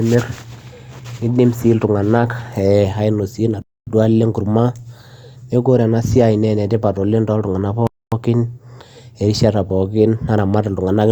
atimir nidim sii iltung'anak eh ainosie inaduo ale enkurma neku ore ena siai naa enetipat oleng toltung'anak pookin erishata pookin naramat iltung'anak